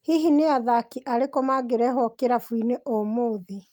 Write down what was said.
Hihi nĩ athaki arĩku magĩreho kĩrabũinĩ ũmũthĩ.